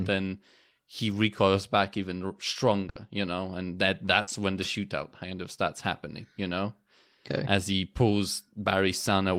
then he recoils back even stronger, you know, and that that's when the shootout kind of starts happening, you know, okay. as he pulls Barry's son